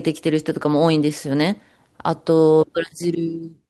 てきてる人とかも多いんですよね。あとブラジル